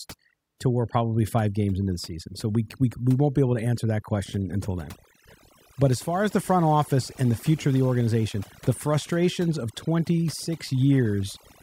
till we're probably five games into the season. So we we we won't be able to answer that question until then. But as far as the front office and the future of the organization, the frustrations of 26 years